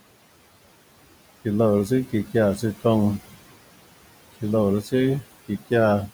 iã loúã raâ tsùà çiã çiáã tsùâ çounã iã loúã raâ tsùà çiã çiáã